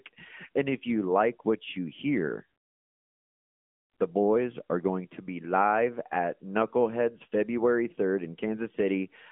And if you like what you hear, the boys are going to be live at Knuckleheads February 3rd in Kansas City.